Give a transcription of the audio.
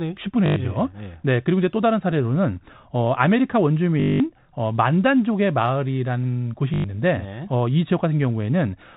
1? 10분의 1이죠. 네, 예, 네. 예. 네 그리고 이제 또 다른 사례로는 어 아메리카 원주민인 어, 만단 족의 마을이라는 곳이 있는데 네. 어, 이 지역 같은 경우에는